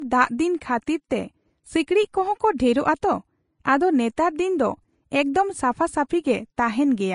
ᱫᱟᱜ ᱫᱤᱱ ᱠᱷᱟᱹᱛᱤᱨ ᱛᱮ ᱥᱤᱠᱬᱤᱡ ᱠᱚᱦᱚᱸ ᱠᱚ ᱰᱷᱮᱨᱚᱜᱼᱟ ᱛᱚ, ᱟᱫᱚ ᱱᱮᱛᱟᱨ ᱫᱤᱱ ᱫᱚ ᱮᱠᱫᱚᱢ ᱥᱟᱯᱷᱟ ᱥᱟᱯᱷᱤᱜᱮ ᱛᱟᱦᱮᱸᱱ ᱜᱮᱭᱟ